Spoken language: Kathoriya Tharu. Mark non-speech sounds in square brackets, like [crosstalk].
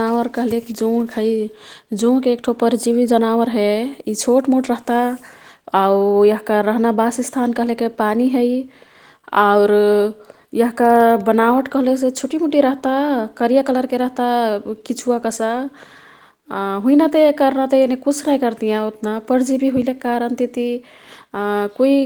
जनावर कह्लेक जोंक है। जोंक एक्ठो परजीवी जनावर हे। यी छोटमोट रहता, आऊ यह्का रह्ना बासस्थान कह्लेक पानी है। आउर यह्का बनावट कह्लेसे छुटीमुटी रह्ता, करिया कलरके रह्ता किचुवा कसा। [hesitation] हुइनाते, कर्नाते येने कुछ नाई कर्तियाँ उत्ना। परजीवी हुइलेक कारनतिती [hesitation] कुइक्फे